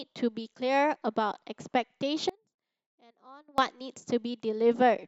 to be clear about expectations what needs to be delivered